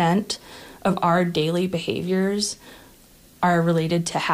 of our daily behaviors are related to